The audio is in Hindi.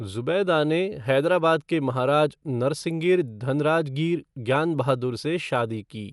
ज़ुबैदा ने हैदराबाद के महाराज नरसिंगिर धनराजगीर ज्ञान बहादुर से शादी की।